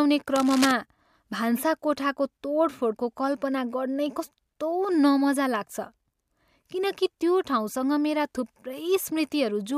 क्रममा भान्साकोठाको तोडफोडको कल्पना गर्नै कस्तो नमजा लाग्छ, किनकि त्यो ठाउँसँग मेरा थुप्रै स्मृतिहरू